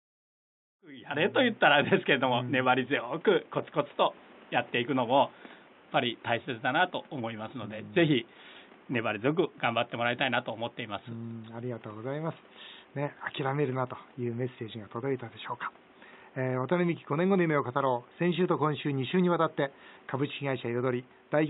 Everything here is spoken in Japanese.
粘り強くやれと言ったらですけれども、粘り強くコツコツとやっていくのもやっぱり大切だなと思いますので、うん、ぜひ粘り強く頑張ってもらいたいなと思っています。ありがとうございます。ね、諦めるなというメッセージが届いたでしょうか。えー、渡辺美希5年後の夢を語ろう。先週と今週2週にわたって、株式会社彩り代